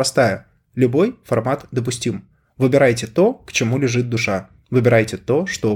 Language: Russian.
простая. Любой формат допустим. Выбирайте то, к чему лежит душа. Выбирайте то, что у